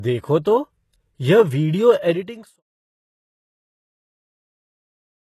देखो तो! यह वीडियो एडिटिंग सॉफ़्टवेयर तो एकदम प्रोफ़ेशनल लगने वाली